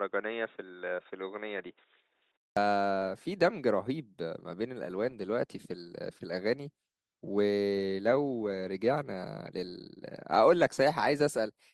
المهرجانية في ال- في الأغنية دي ففي دمج رهيب ما بين الألوان دلوقتي في ال- في الأغاني ولو رجعنا لل أقول لك صحيح عايز أسأل